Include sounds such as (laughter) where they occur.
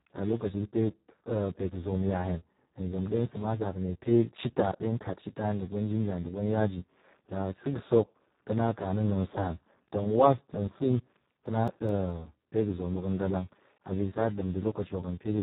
a lokaci ga̱pe pe ga̱zoom ya hen, hen zem ɗe sa̱ masa niepe shita ɗe kat shita ɗe gwen jinja ɗe gwen yaji, la sa̱ ga̱ sok ga̱ na kana̱ nsaan, tong was, tong sa̱em ga̱ na (hesitation) pe ga̱zoom hok tong ɗalang, a bi ga̱ sa to ɗem ɗa̱ lokaci hen pi ga̱